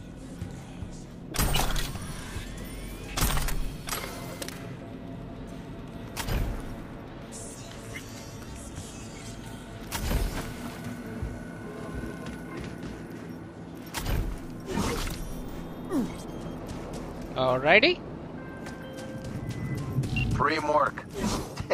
Alrighty. righty. mark.